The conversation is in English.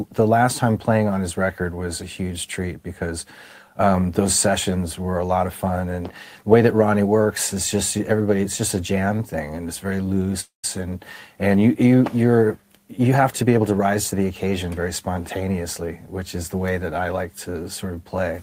the last time playing on his record was a huge treat because um, those sessions were a lot of fun. And the way that Ronnie works is just everybody. It's just a jam thing, and it's very loose. And and you you you're you have to be able to rise to the occasion very spontaneously, which is the way that I like to sort of play.